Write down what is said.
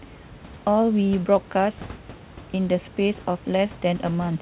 all we broadcast in the space of less than a month